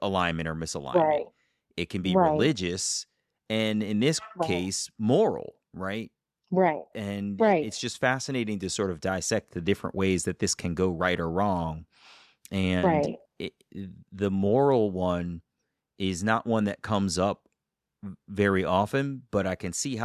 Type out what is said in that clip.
alignment or misalignment. Right. It can be right. religious and in this right. case moral, right? Right. And right. it's just fascinating to sort of dissect the different ways that this can go right or wrong. And right. it, the moral one is not one that comes up very often, but I can see how